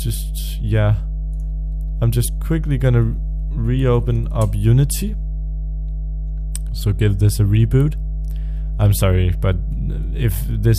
just, yeah. I'm just quickly going to reopen up Unity. So give this a reboot. I'm sorry, but if this